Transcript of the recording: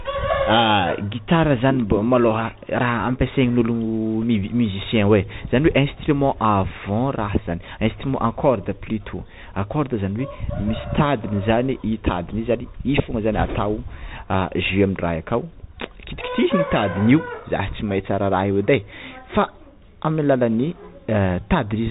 Ah gitara zany molo raha ampiasain'ologno musi- musicien hoe instrument à vent raha zany instrument à corde plus tot à corde zany hoe misy tadiny zany i tadiny i fogna zany atao jeu amin'ny raha akao, kitikitihagna io tadin'io za tsy mahay tsara raha io edy e fa amin'ny alalan'ny tadign'io